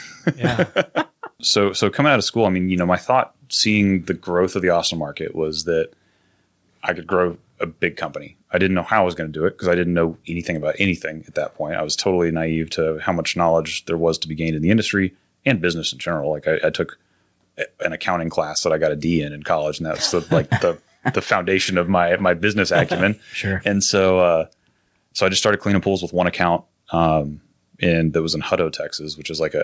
yeah. so so coming out of school, I mean, you know, my thought seeing the growth of the Austin market was that I could grow a big company. I didn't know how I was going to do it because I didn't know anything about anything at that point. I was totally naive to how much knowledge there was to be gained in the industry and business in general. Like I, I took an accounting class that I got a D in in college, and that's like the the foundation of my my business acumen. sure. And so, uh, so I just started cleaning pools with one account, um, and that was in Hutto, Texas, which is like a